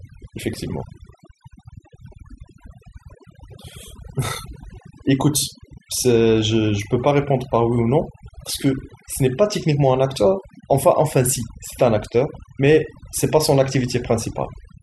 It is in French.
effectivement. Écoute, c'est- je ne peux pas répondre par oui ou non, parce que ce n'est pas techniquement un acteur. Enfin, enfin si, c'est un acteur, mais c'est pas son activité principale.